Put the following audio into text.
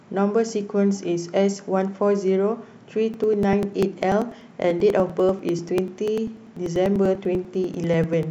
Number Sequence is S one four zero three two nine eight L and date of birth is twenty December twenty eleven